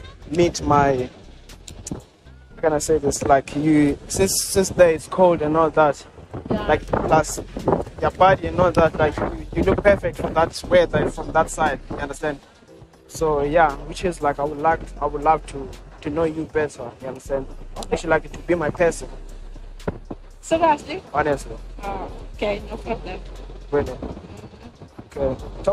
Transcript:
meet my. How can I say this? Like you, since since there it's cold and all that, yeah. like plus your body and all that, like you, you look perfect from that weather from that side. You understand? So yeah, which is like I would like I would love to to know you better. You understand? Okay. Actually, like to be my person. Seriously? Honestly. Oh, okay, no problem. Brilliant. Okay. Tell